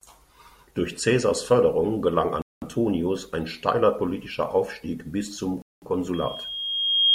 Durch Caesars Förderung gelang Antonius ein steiler politischer Aufstieg bis zum Konsulat.